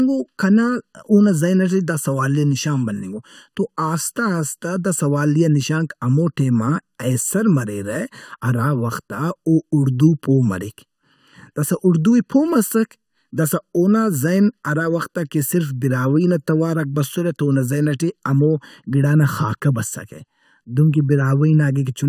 اوکنا اونا ذہن ئٹے دا سوالیہ نشان بننگ او، تو آستہ آستہ دا سوالیہ نشانک ہمو ٹیم آ ایسرمریرہ ہراوخت آ او اُڑدو پو مریک۔ داسا اُڑدو ئے پو مسک داسا اونا ذہن ہرا وخت آ کہ صرف براہوئی نا تواراک بسرہ تو اونا ذہن ئٹے ہمو گِڑانا خاکہ بسکہ۔ دہن کہ براہوئی نا اگہ کہ